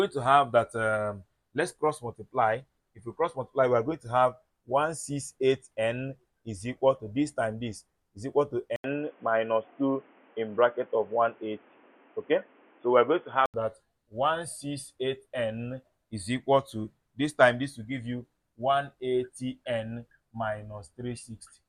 going to have that um, let's cross multiply if we cross multiply we're going to have 168n is equal to this time this is equal to n minus 2 in bracket of 180 okay so we're going to have that 168n is equal to this time this will give you 180n minus 360